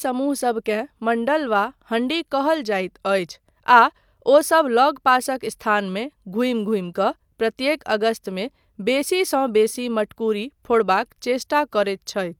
समूह सबकेँ मण्डल वा हण्डी कहल जाइत अछि आ ओसब लगपासक स्थानमे घूमि घूमि कऽ प्रत्येक अगस्तमे बेसीसँ बेसी मटकुरी फोड़बाक चेष्टा करैत छथि।